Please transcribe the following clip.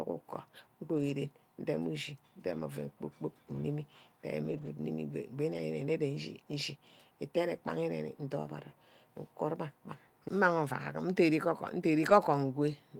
ukoh. mboi ren. ndeme uchi. ndem oven kpor-kpork nnime. ndeme oven nnime ngo. egbi îne-nineh den închi. nchi. ítene kpa ni neni ndoboro nku nna kpa. mmang ovack anim íderi ígorho. nderi ígorho